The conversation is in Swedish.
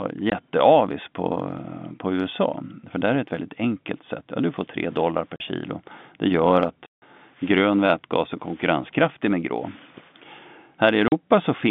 jätteavis på, på USA. För där är ett väldigt enkelt sätt. Ja, du får 3 dollar per kilo. Det gör att grön vätgas är konkurrenskraftig med grå. Här i Europa så